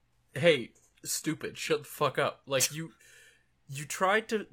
hey, stupid, shut the fuck up. Like, you. You tried to,